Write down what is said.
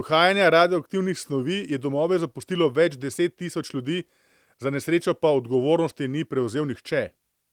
uhajanja radioaktivnih snovi je domove zapustilo več deset tisoč ljudi, za nesrečo pa odgovornosti ni prevzel nihče.